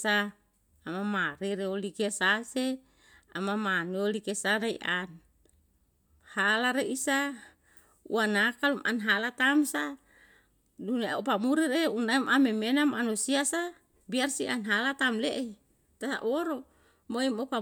likesa ama maarere oleke sase, ama maanoli ke sare a hala re isa wana ka um an hala tam sa duleopamuri re na an memena manusia sa biar si an hala tam le'e, tahaoro moe mo